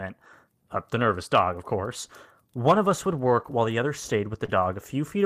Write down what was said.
up the nervous dog, of course, one of us would work while the other stayed with the dog a few feet